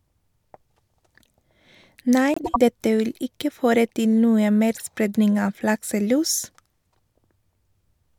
Nei, dette vil ikke føre til noe mer spredning av lakselus